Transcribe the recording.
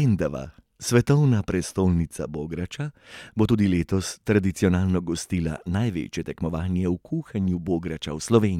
Lendava, svetovna prestolnica bograča, bo tudi letos tradicionalno gostila največje tekmovanje v kuhanju bograča v